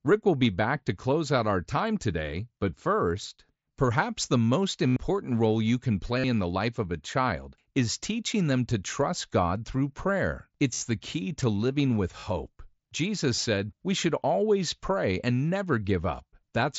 Rick will be back to close out our time today, but first, Perhaps the most important role you can play in the life of a child is teaching them to trust God through prayer. It's the key to living with hope. Jesus said we should always pray and never give up. That's